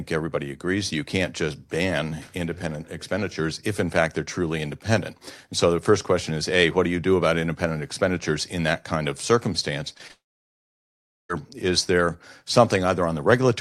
everybody agrees you can't just ban independent expenditures if, in fact, they're truly independent. And so the first question is A, what do you do about independent expenditures in that kind of circumstance? there, is there something either on the regulatory